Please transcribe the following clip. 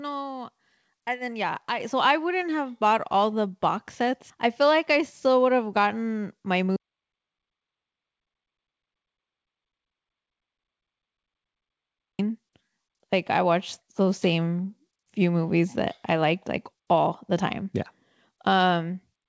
no and then yeah, I so I wouldn't have bought all the box sets. I feel like I still would have gotten my mean? Like I watch those same few movies that I liked like all the time. Yeah. Um